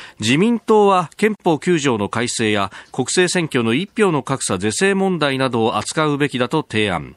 自民党は憲法9条の改正や国政選挙の一票の格差是正問題などを扱うべきだと提案